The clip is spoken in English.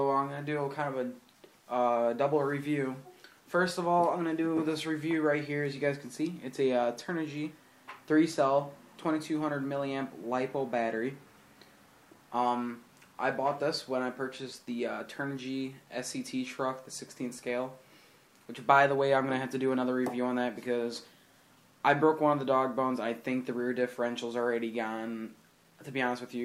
I'm going to do kind of a uh, double review. First of all, I'm going to do this review right here as you guys can see. It's a uh, Turnigy 3 cell 2200 milliamp LiPo battery. Um, I bought this when I purchased the uh, Turnigy SCT truck, the 16 scale. Which, by the way, I'm going to have to do another review on that because I broke one of the dog bones. I think the rear differential's already gone to be honest with you,